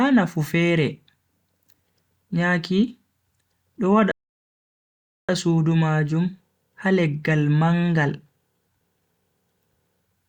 nafu fere. nyaki do wada sudu majum ha leggal maangal,